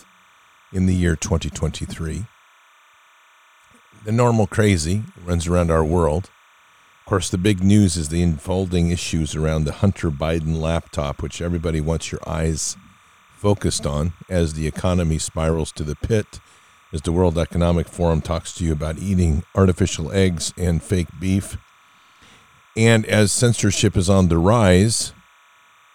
in the year 2023. The normal crazy runs around our world. Of course, the big news is the unfolding issues around the Hunter Biden laptop, which everybody wants your eyes focused on as the economy spirals to the pit, as the World Economic Forum talks to you about eating artificial eggs and fake beef. And as censorship is on the rise,